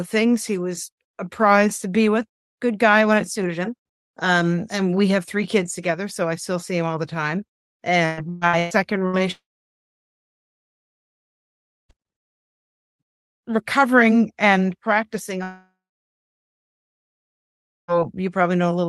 things. He was a prize to be with. Good guy when it suited him. Um, and we have three kids together, so I still see him all the time. And my second relationship recovering and practicing you probably know a little